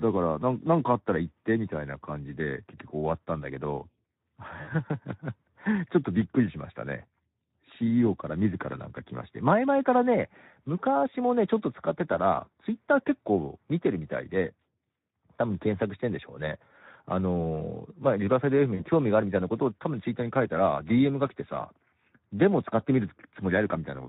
だから、なんかあったら行って、みたいな感じで、結局終わったんだけど、ちょっとびっくりしましたね。CEO から自らなんか来まして。前々からね、昔もね、ちょっと使ってたら、Twitter 結構見てるみたいで、多分検索してんでしょうね。あのー、まあ、リバーサイド FM 興味があるみたいなことを多分ツイッターに書いたら、DM が来てさ、でも使ってみるつもりあるかみたいなこ